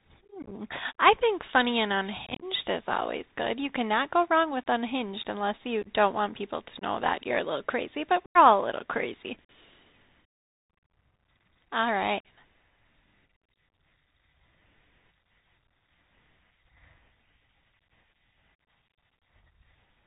Hmm. I think Funny and Unhinged is always good. You cannot go wrong with Unhinged unless you don't want people to know that you're a little crazy, but all a little crazy. All right.